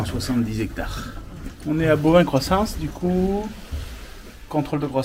170 hectares. On est à bovin croissance, du coup, contrôle de croissance